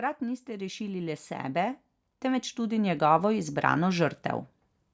takrat niste rešili le sebe, temveč tudi njegovo izbrano žrtev.